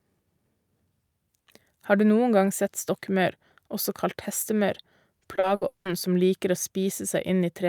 Har du noen gang sett stokkmaur, også kalt hestemaur, plageånden som liker å spise seg inn i